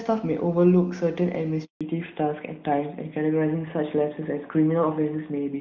staff may overlook certain administrative tasks at times and categorising such lapses as criminal offences may be